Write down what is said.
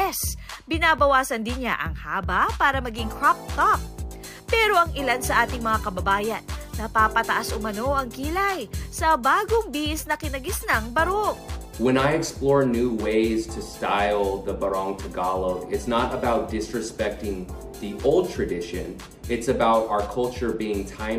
Binabawasan din niya ang haba para maging crop top. Pero ang ilan sa ating mga kababayan, napapataas umano ang kilay sa bagong bihis na kinagis kinagisnang barong. When I explore new ways to style the Barong Tagalog, it's not about disrespecting the old tradition, it's about our culture being